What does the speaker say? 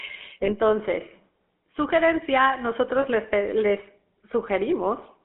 Entonces, sugerencia, nosotros les, les sugerimos,